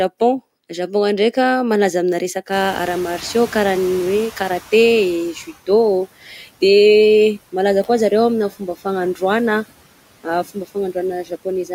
Japon, Japon ndraika malaza amina resaka arts martiaux karaha ny hoe karate, judo, de malaza koa zareo amina fomba fanandroàgna, fomba fanandroàgna japoney